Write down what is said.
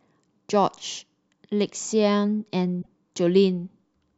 Jorge Lakeshia and Jolene